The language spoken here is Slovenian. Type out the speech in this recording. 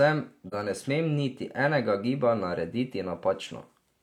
sem, da ne smem niti enega giba narediti napačno.